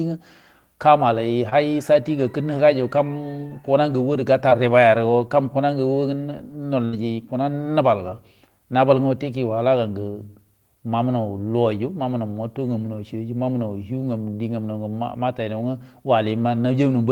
kam malai haisate gakunu higai kam kuna gaguri nol niji ku ngena uattakiohalaga mamunau luira moto nge munau shi ngemunau nge motai nou nge walima najimu ona